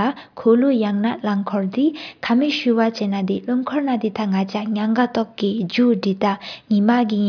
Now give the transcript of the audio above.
དེ་ལེ་ཁུ་ལུ་ཀེས་དི་ནག་ལབ་ཏེ་གཏོ། ཁུ་ལུ་ཡང་ན་ལང་འཁོར་དེ་ཀམ་སྐུ་བ་ཆེ་ན། ལུང་འཁོར་ནང་དི་ནག་ཚམ་བཀོང་། ཇུ་འདེ་ནི་མ་གི་ཡང་མ་ས་ཀོ་ཕ།